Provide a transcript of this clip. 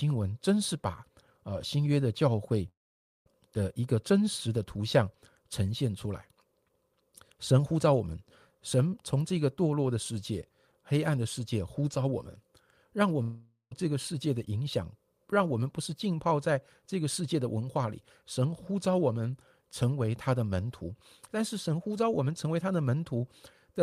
经文真是把呃新约的教会的一个真实的图像呈现出来。神呼召我们，神从这个堕落的世界、黑暗的世界呼召我们，让我这个世界的影响，让我们不是浸泡在这个世界的文化里。神呼召我们成为他的门徒，但是神呼召我们成为他的门徒的